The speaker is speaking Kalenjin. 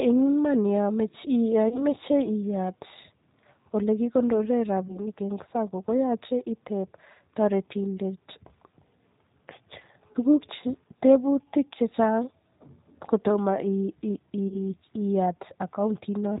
Yoimoche iyat ole kikonoren rapinik notok ko sacco koyoche iteb toretindet tebutik chechang' kotomo iyat account inotok